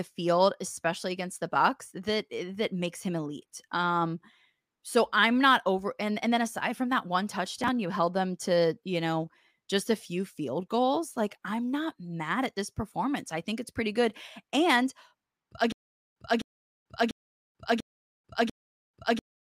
field especially against the bucks that eh, that makes him elite um so i'm not over and and then aside from that one touchdown you held them to you know just a few field goals like i'm not mad at this performance i think it's pretty good and again